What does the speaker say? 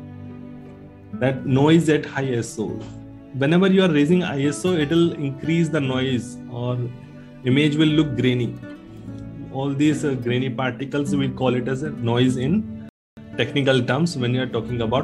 That noise at high ISO. Whenever you are raising ISO, it'll increase the noise or image will look grainy. All these uh, grainy particles, we call it as a noise in technical terms when you are talking about